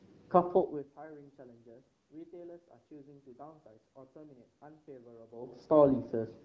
coupled with hiring challenges retailers are choosing to downsize or terminate unfavourable store leases